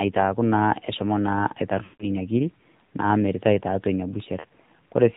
aitaaku naa eshomo naa aitaruo ninye nena kirik naamiritai tiatua ine busher. Kore